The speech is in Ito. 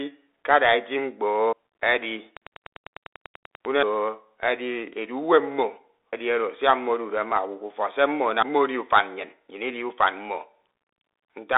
kada eti mkpo edi, umen oro edi, edu umem mmo edi oro siak mmo edude ma omu kúfok, se mmo emamde mmo edi ufan nwyin, nwyin idi ufan mmo ntak